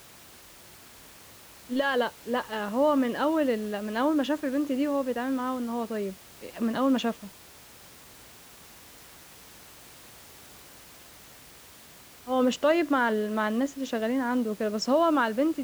لا لا لا هو من اول ال... من اول ما شاف البنت دي هو بيتعامل معاها ان هو طيب من اول ما شافها هو مش طيب مع ال... مع الناس اللي شغالين عنده كده بس هو مع البنت